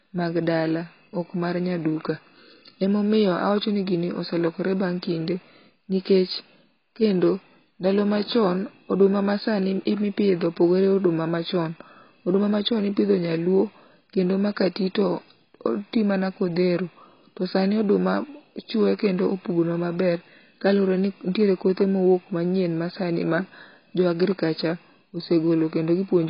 mag dala ok mar nyaduka. Ema omiyo awacho ni gini oselokore bang' kinde. Nikech, kendo, ndalo machon, oduma masani mipidho, opogore gi oduma machon. Oduma machon ne ipidho nyaluo, kendo ma ka ti to oti mana ka odhero. To sani oduma chwe kendo opugno maber. Kaluwore ni nitiere kothe ma owuok manyien masani ma jo agriculture osegolo kendo gipuonjo